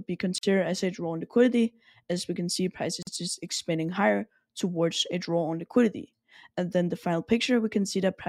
be considered as a draw on liquidity, as we can see price is just expanding higher towards a draw on liquidity. And then the final picture, we can see that